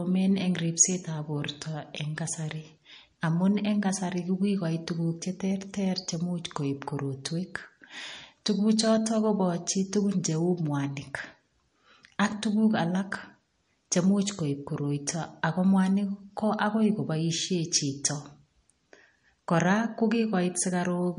koromen eng ripsetab borto eng kasari amun eng kasari, ko kogoit tuguk che terter chemuch koip korotwek. Tuguchotet kopoch tuguk cheu mwanik ak tuguk alak che much koip koroito ago mwanik ko agoi koboisie chito. Kora kigoit sugaruk